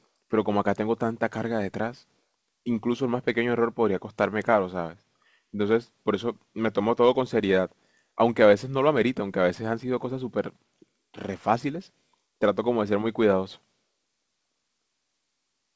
Pero como acá tengo tanta carga detrás, incluso el más pequeño error podría costarme caro, ¿sabes? Entonces, por eso me tomo todo con seriedad, aunque a veces no lo amerita, aunque a veces han sido cosas súper re fáciles, trato como de ser muy cuidadoso.